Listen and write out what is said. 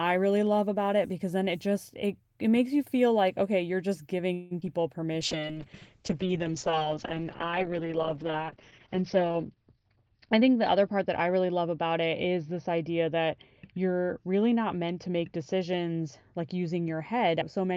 I really love about it because then it just it it makes you feel like okay, you're just giving people permission to be themselves and I really love that. And so I think the other part that I really love about it is this idea that you're really not meant to make decisions like using your head. So